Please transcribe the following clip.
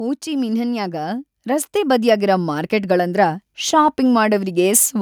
ಹೋ ಚಿ ಮಿನ್ಹ್‌ನ್ಯಾಗ ರಸ್ತೆ ಬದ್ಯಾಗಿರ ಮಾರ್ಕೆಟ್‌ಗಳಂದ್ರ ಷಾಪಿಂಗ್‌ ಮಾಡವ್ರಿಗಿ